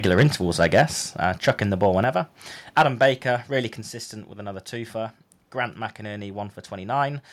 regular intervals, I guess, uh, chucking the ball whenever. Adam Baker, really consistent with another twofer. Grant McInerney, one for 29.